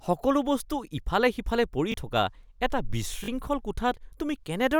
সকলো বস্তু ইফালে সিফালে পৰি থকা এটা বিশৃংখল কোঠাত তুমি কেনেদৰে